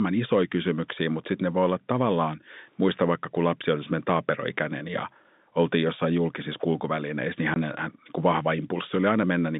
elämän isoja kysymyksiä, mutta sitten ne voi olla tavallaan, muista vaikka kun lapsi oli semmoinen taaperoikäinen ja oltiin jossain julkisissa kulkuvälineissä, niin hänen hän, niin kuin vahva impulssi oli aina mennä niin